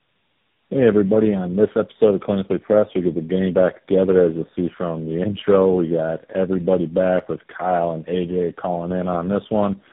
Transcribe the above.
Hey everybody, on this episode of Clinically Pressed, we get the gang back together. As you'll see from the intro, we got everybody back with Kyle and AJ calling in on this one.